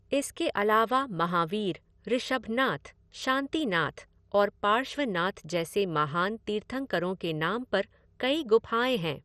इसके अलावा, महावीर, ऋषभनाथ, शांतिनाथ और पार्श्वनाथ जैसे महान तीर्थंकरों के नाम पर कई गुफाएँ हैं।